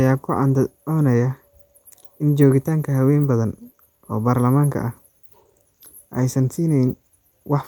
ayaa ku andacoonaya in joogitaanka haween badan oo baarlamaanka ah, aysan siineynin wax